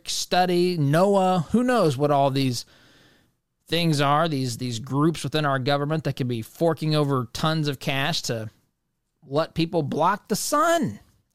study, NOAA, who knows what all these things are, these these groups within our government that could be forking over tons of cash to let people block the sun.